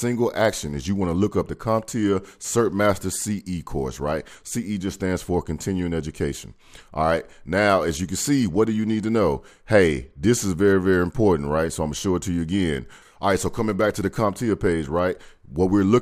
single action is you want to look up the CompTIA Cert Master CE course, right? CE just stands for Continuing Education. All right, now as you can see, what do you need to know? Hey, this is very, very important, right? So I'm going to show it to you again. All right, so coming back to the CompTIA page, right? What we're looking